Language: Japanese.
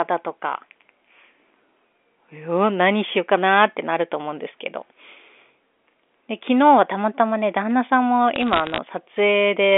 方とか、う何しようかなってなると思うんですけど。で、昨日はたまたまね、旦那さんも今、あの、撮影で